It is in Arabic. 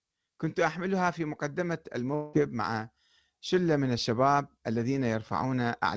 كنت أحملها في مقدمة الموكب مع شلة من الشباب الذين يرفعون